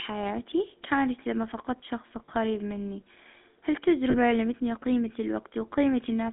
الله يرحمه كان أصعب اه لحظة، اه علمني جيمة الحياة والناس